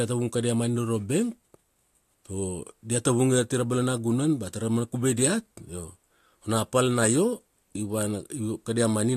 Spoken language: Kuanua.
vung kadia mani uro bank, tago diata vungia ati balanagunan ba tara mana kubai diat io, ona pal na io, ivana, kadia mani